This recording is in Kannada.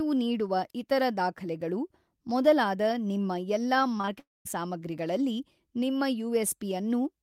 ನೀಡುವ ಇತರ ದಾಖಲೆಗಳು ಮೊದಲಾದ ನಿಮ್ಮ ಎಲ್ಲಾ ಮಾರ್ಕೆಟಿಂಗ್ ಸಾಮಗ್ರಿಗಳಲ್ಲಿ ನಿಮ್ಮ ಯುಎಸ್‌ಪಿ ಅನ್ನು